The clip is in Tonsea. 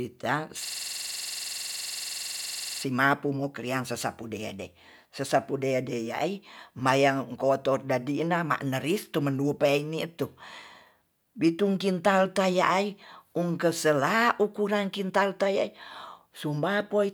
derita simapumu krian sesapu dede, sesapu dedei ya'i maya kotor dadi'na ma'ne rif tu menupeini tu bitung kintal taya ai ongke sela ukuran kintal teyei suma poita